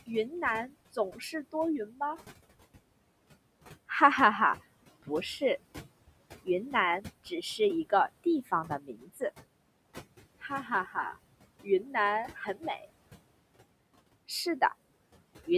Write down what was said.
云南总是多云吗？哈哈哈，不是，云南只是一个地方的名字。哈哈哈，云南很美。是的，云